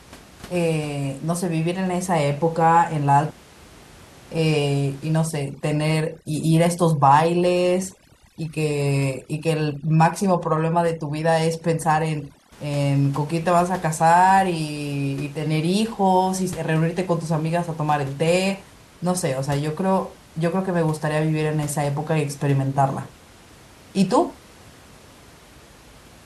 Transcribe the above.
eh, no sé, vivir en esa época, en la alta, eh, y no sé, tener, y ir a estos bailes, y que, y que el máximo problema de tu vida es pensar en, en con quién te vas a casar y, y tener hijos, y se- reunirte con tus amigas a tomar el té, no sé, o sea, yo creo, yo creo que me gustaría vivir en esa época y experimentarla. ¿Y tú?